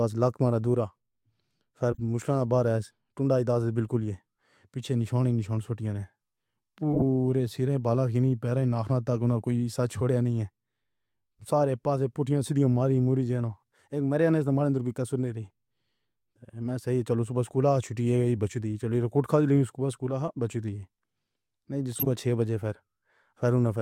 بس لک مارا دور۔ پھر مشکل سے باہر ٹنڈا بالکل۔ پیچھے نشانی نشان چھوٹی ہے۔ پورے سرے بال۔ کہیں پیروں ناخنوں تک کوئی سچ چھوڑا نہیں۔ سارے پاس پوتیاں سیدھی ماری موری جانو۔ ایک مرے نے مارا۔ درگ کسر نہیں۔ میں صحیح۔ چلو صبح سکول چھٹّی کی۔ بچے بھی چلو۔ ریکارڈ کھا لے۔ صبح سکول۔ بچے نہیں۔ جیسے چھ بجے پھر